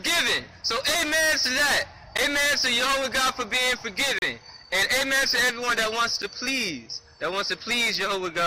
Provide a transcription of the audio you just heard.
forgiving. So amen to that. Amen to Yahauwah God for being forgiving. And amen to everyone that wants to please, that wants to please Yahauwah